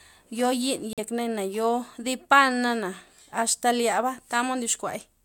yo yi'n yekney, yo di pana'na, axta' lyaba' tamod ndyoxkuay.